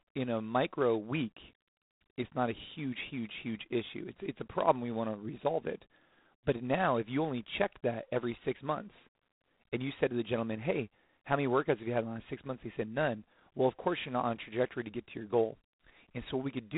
in a micro week, it's not a huge, huge, huge issue. It's it's a problem. We want to resolve it. But now, if you only check that every six months, and you said to the gentleman, "Hey, how many workouts have you had in the last six months? They said none. Well, of course, you're not on trajectory to get to your goal. And so what we could do